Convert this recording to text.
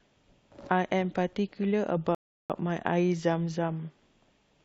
I am particular about my Air Zam Zam